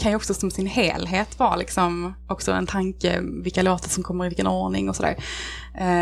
kan ju också som sin helhet vara liksom också en tanke vilka låtar som kommer i vilken ordning och sådär.